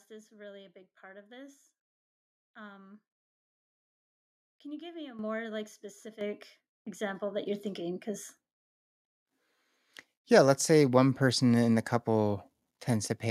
is really a big part of this. Um, can you give me a more like specific example that you're thinking? Because yeah, let's say one person in the couple tends to pay